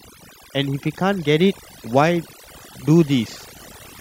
and if he can't get it why do this